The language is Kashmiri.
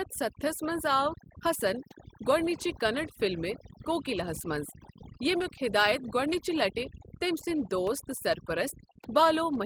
ستستھس منز آو حسن گوڈنِچہِ کننڈ فَلمہِ کوکِلا ہس منزییمِیُک ہدایت گوڈنِچہِ لٹہِ تٔمۍ سٕندۍ دوست تہٕ سرپرست بالوؔ